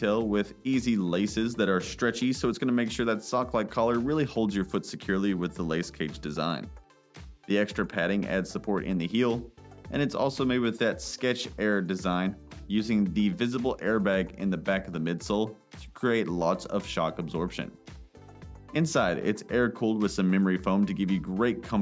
detail with easy laces that are stretchy, so it's going to make sure that sock like collar really holds your foot securely with the lace cage design. The extra padding adds support in the heel, and it's also made with that Sketch Air design, using the visible airbag in the back of the midsole to create lots of shock absorption. Inside, it's air cooled with some memory foam to give you great comfort